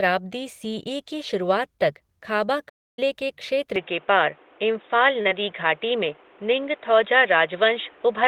सहस्राब्दी C E की शुरुआत तक, खाबा कबीले के क्षेत्र के पार, इंफाल नदी घाटी में निंगथौजा राजवंश उभरने